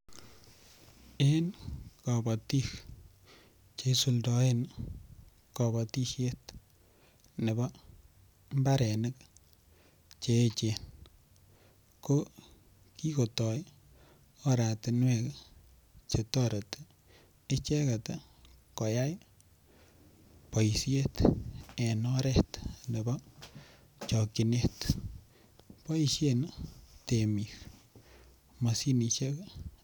En kapatik che isuldaen kapatishet nepo mbarenik che echen ko kikotai oratunwek che tareti icheget koyai poishet eng' oret nepo chakchinet. Poishen temiik mosinisiek